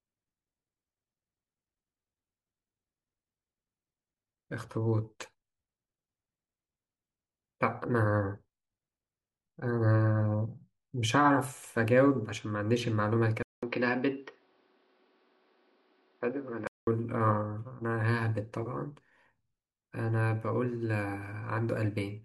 اخطبوط لا انا انا مش هعرف اجاوب عشان ما عنديش المعلومه الكامله ممكن اهبد حلو انا بقول اه انا ههبد طبعا انا بقول آه عنده قلبين